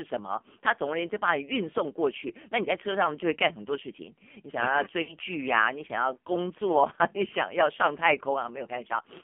什么，他总而言之把你运送过去。那你在车上就会干很多事情，你想要追剧呀，你想要工作，啊，你想要上太空啊，没有开玩笑，